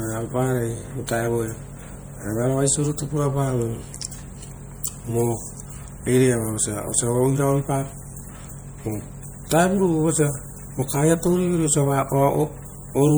va reopara vovutaoia, uva vearo vaisiutu purapavoi vo eira iava oisia oira oripaivera o tavuroru vosa vokaea touri vere osia